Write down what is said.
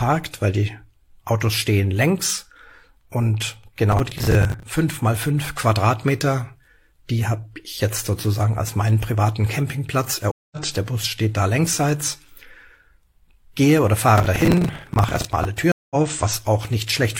parkt, weil die Autos stehen längs und genau diese fünf mal fünf Quadratmeter, die habe ich jetzt sozusagen als meinen privaten Campingplatz erobert. Der Bus steht da längsseits. Gehe oder fahre dahin, mache erstmal alle Türen auf, was auch nicht schlecht